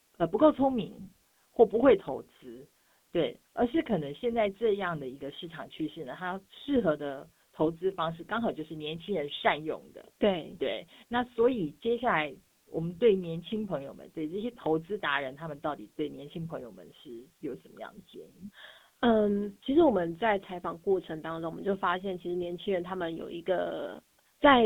呃不够聪明或不会投资，对，而是可能现在这样的一个市场趋势呢，它适合的。投资方式刚好就是年轻人善用的，对对。那所以接下来，我们对年轻朋友们，对这些投资达人，他们到底对年轻朋友们是有什么样的建议？嗯，其实我们在采访过程当中，我们就发现，其实年轻人他们有一个在